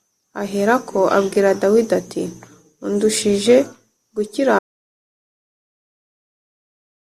Aherako abwira Dawidi ati “Undushije gukiranuka